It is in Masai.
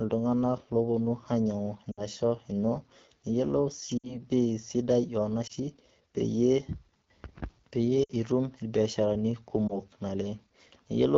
iltung'anak oponu ainyangu enaisho ino, niyiolou sii bei onaishi peyie itum irbiasharani kumok naleng ,niyiolou